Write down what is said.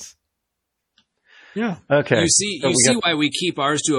Yeah. Okay. You see, so you see got- why we keep ours to